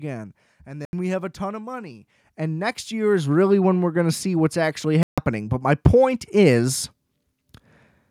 again. And then we have a ton of money. And next year is really when we're going to see what's actually happening. But my point is